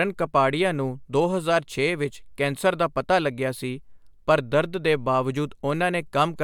ਕਪਾਡੀਆ ਨੂੰ ਦੋ ਹਜ਼ਾਰ ਛੇ ਵਿੱਚ ਕੈਂਸਰ ਦਾ ਪਤਾ ਲੱਗਿਆ ਸੀ, ਪਰ ਦਰਦ ਦੇ ਬਾਵਜੂਦ ਉਨ੍ਹਾਂ ਨੇ ਕੰਮ